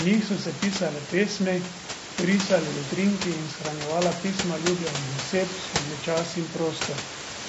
njih so se pisale pesmi, risali utrinki in shranjevala pisma ljubljenih oseb skozi čas in prostor.